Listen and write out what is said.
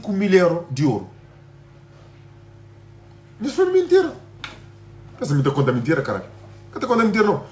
mil euros de ouro. Nós estamos mentindo. non. carac, మింతీర కరెక్ట్